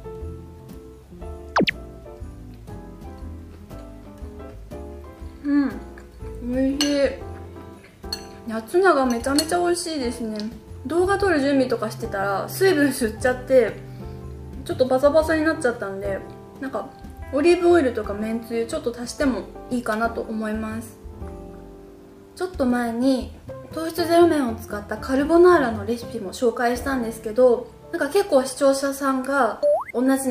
いしい夏菜がめちゃめちゃ美味しいですね動画撮る準備とかしてたら水分吸っちゃってちょっとバサバサになっちゃったんでなんかオリーブオイルとかめんつゆちょっと足してもいいかなと思いますちょっと前に糖質ゼロ麺を使ったカルボナーラのレシピも紹介したんですけどなんか結構視聴者さんが同じ